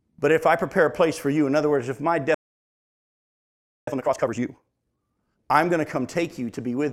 But if I prepare a place for you, in other words, if my death on the cross covers you, I'm going to come take you to be with